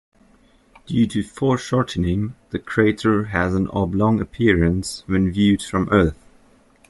Due to foreshortening, the crater has an oblong appearance when viewed from Earth.